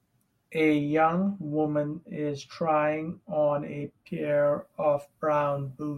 A young woman is trying on a pair of brown